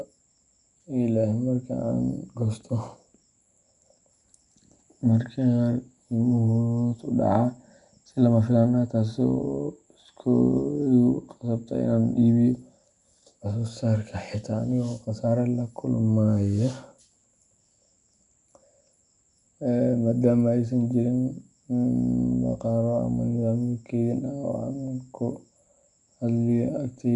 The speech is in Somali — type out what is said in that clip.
ii leh marka aan goosto. Mararka qaar, qiimuhu wuu hoos u dhacaa si lama filaan ah, taasoo igu khasabta inaan iibiyo wax-soo-saarka xitaa anigoo khasaare la kulmaya, maadaama aysan jirin bakhaarro ama nidaamyo kaydin ah oo aan ku keydiyo alaabtayda.